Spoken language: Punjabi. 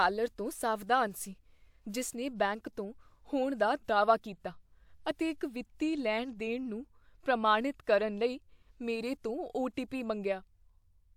ਕਾਲਰ ਤੋਂ ਸਾਵਧਾਨ ਸੀ ਜਿਸ ਨੇ ਬੈਂਕ ਤੋਂ ਹੋਣ ਦਾ ਦਾਅਵਾ ਕੀਤਾ ਅਤੇ ਇੱਕ ਵਿੱਤੀ ਲੈਣ ਦੇਣ ਨੂੰ ਪ੍ਰਮਾਣਿਤ ਕਰਨ ਲਈ ਮੇਰੇ ਤੋਂ ਓ. ਟੀ. ਪੀ. ਮੰਗਿਆ